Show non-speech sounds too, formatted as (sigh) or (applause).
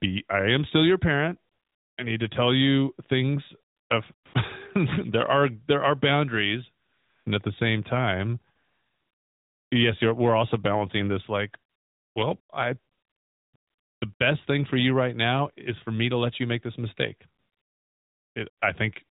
be I am still your parent. I need to tell you things of (laughs) there are there are boundaries and at the same time yes we're also balancing this like well, I the best thing for you right now is for me to let you make this mistake. It, I think